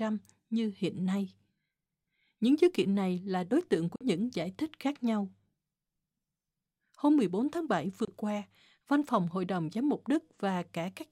như hiện nay. Những dữ kiện này là đối tượng của những giải thích khác nhau hôm 14 tháng 7 vừa qua, Văn phòng Hội đồng Giám mục Đức và cả các